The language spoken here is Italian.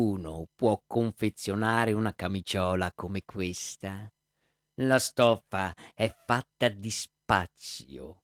può confezionare una camiciola come questa. La stoffa è fatta di spazio